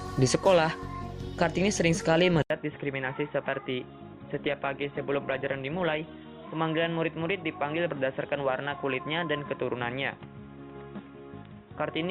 Di sekolah, Kartini sering sekali melihat diskriminasi seperti setiap pagi sebelum pelajaran dimulai, pemanggilan murid-murid dipanggil berdasarkan warna kulitnya dan keturunannya. Kartini